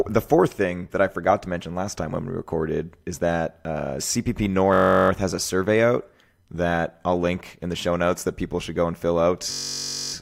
the fourth thing that I forgot to mention last time when we recorded is that uh, CPP North has a survey out that I'll link in the show notes that people should go and fill out,